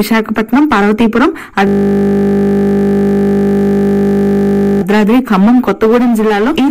విశాఖపట్నం పార్వతీపురం భద్రాద్రి ఖమ్మం కొత్తగూడెం జిల్లాలో ఈ